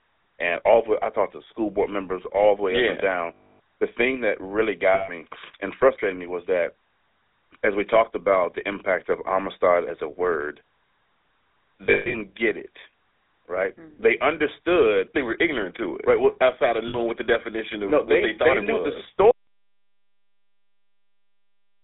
and all the way, I talked to school board members all the way yeah. up and down. The thing that really got me and frustrated me was that as we talked about the impact of Amistad as a word, they didn't get it right? Mm-hmm. They understood. They were ignorant to it. Right. Well, outside of knowing what the definition of no, they, they, they knew was. the story